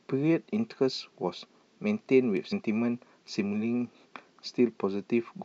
period interest was maintained with sentiment seemingly still positive